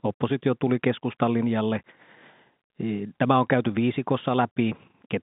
oppositio tuli keskustan linjalle. E, tämä on käyty viisikossa läpi.